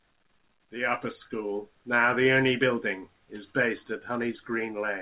The upper school, now the only building, is based at "Honeysgreen Lane",